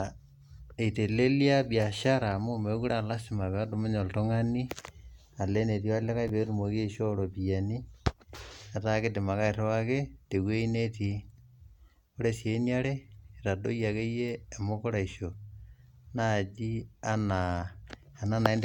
eitelelia biashara amu mekure aa lasima peedumunye iltungani alo netii likai peetumoki aishoo iropiyiani metaa keidim ake airuwaki te weji netii, ore sii eneare etadoiye ake iye emukuraisho naaji enaa naaindim